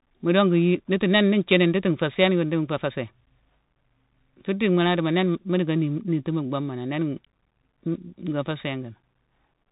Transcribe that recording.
Mu dongu yii nditi néne ni nthini nditi nfé sééne oo ngo fé sééne. Fu dickma la dimo néne, mu dicka-ni-niti mu bhuuma nangh; néne ngo fé séingana.